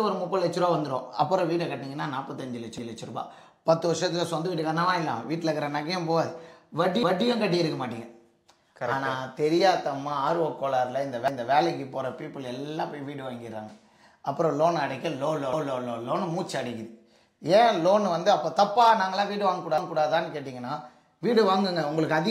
ஒரு முப்பது லட்ச ரூபா வந்துடும் அப்புறம் வீடை கட்டிங்கன்னா நாற்பத்தஞ்சு லட்ச ரூபா பத்து வருஷத்தில் சொந்த வீட்டுக்கு கண்ணா வாங்கலாம் வீட்டில் இருக்கிற நகையும் போகாது வட்டியும் கட்டியிருக்க மாட்டீங்க ஆனால் தெரியாதம்மா ஆர்வக் கோளாறில் இந்த வேலைக்கு போகிற பீப்புள் எல்லாம் போய் வீடு வாங்கிடுறாங்க அப்புறம் லோன் அடைக்க லோ லோ லோ லோன் மூச்சு அடைக்குது ஏன் லோன் வந்து அப்போ தப்பாக நாங்களாம் வீடு வாங்கக்கூடாதான்னு கேட்டிங்கன்னா வீடு வாங்குங்க உங்களுக்கு